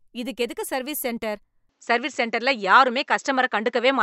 இதுக்கு எதுக்கு service centre ? Service சென்டர்ல யாருமே கஸ்டமர் கண்டுக்கவே